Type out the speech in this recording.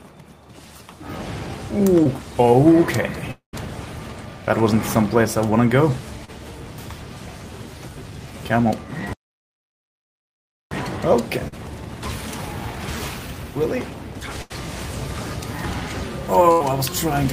okay. That wasn't someplace I want to go. Camel. Okay. Really? Oh, I was trying to